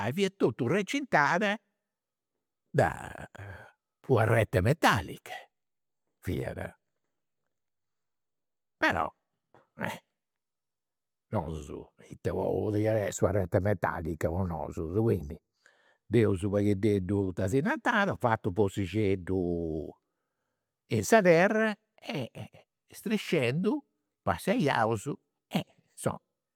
fiat totu recintadada da una rete metallica, fiat. Però nosu ita podiat essi una rete metallica po nosu. Quindi dd'eus u' paghededdu tesinantada, fatu u' fossixeddu in sa terra, strisciendu passiaus e insoma